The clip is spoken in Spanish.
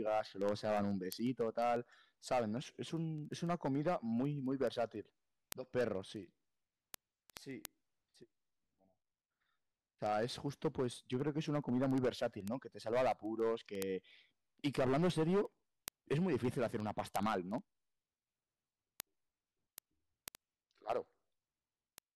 luego se daban un besito, tal, ¿saben? ¿no? Es, es un- es una comida muy, muy versátil. Dos perros, sí, sí, sí. O sea, es justo, pues, yo creo que es una comida muy versátil, ¿no? Que te salva de apuros, que... Y que hablando serio, es muy difícil hacer una pasta mal, ¿no? Claro.